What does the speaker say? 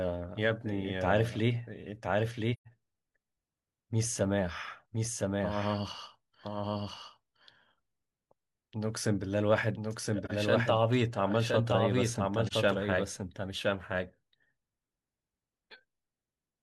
يا ابني آه، انت عارف ليه؟ ميس سماح اه نقسم بالله الواحد عشان انت عبيط عمال شاطر ايه بس انت مش فاهم حاجة